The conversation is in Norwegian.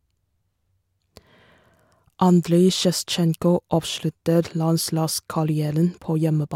Andrij Sjevtsjenko avslutter landslagskarrieren på hjemmebane